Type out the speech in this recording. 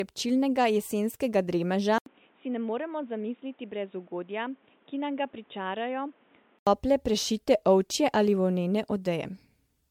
krepčilnega jesenskega dremeža si ne moremo zamisliti brez ugodja, ki nam ga pričarajo tople prešite ovčje ali volnene odeje.